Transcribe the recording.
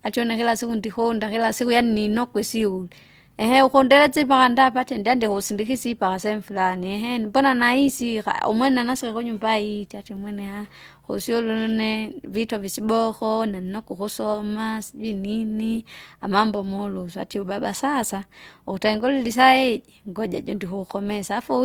atie une kirasiku ndikunda kirasiku yaani ninokwe isyule, ehee ukundesipaka ndapatie ndyandi kusindisa ipaka sehemu furani eehe ni- mbona nahisika umwene naseka kunyumba ityati umwene aaha! kusyule ururune vitove isiboko une nukuhusoma sijui nini, amambo moluswa atie ubaba sasa, ukutengulile isaiji, ngoja jondikukomesa afu